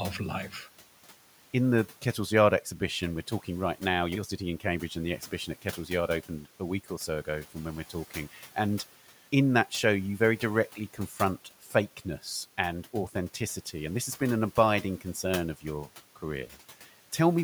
of life. In the Kettle's Yard exhibition, we're talking right now. You're sitting in Cambridge, and the exhibition at Kettle's Yard opened a week or so ago from when we're talking. And in that show, you very directly confront fakeness and authenticity. And this has been an abiding concern of your career. Tell me